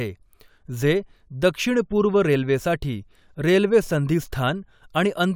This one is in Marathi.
आहे, जे दक्षिण पूर्व रेल्वेसाठी रेल्वे संधिस्थान आणि